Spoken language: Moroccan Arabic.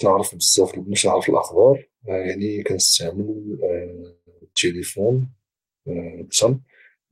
نعرف الأخبار يعني كنستعمل التيلفون كتر